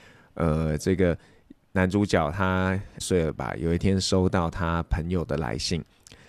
呃，这个男主角他岁了吧？有一天收到他朋友的来信，